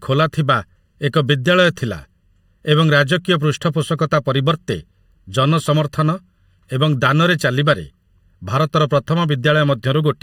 ଖୋଲା ଥିବା ଏକ ବିଦ୍ୟାଳୟ ଥିଲା ଏବଂ ରାଜକୀୟ ପୃଷ୍ଠପୋଷକତା ପରିବର୍ତ୍ତେ ଜନସମର୍ଥନ ଏବଂ ଦାନରେ ଚାଲିବାରେ ଭାରତର ପ୍ରଥମ ବିଦ୍ୟାଳୟ ମଧ୍ୟରୁ ଗୋଟିଏ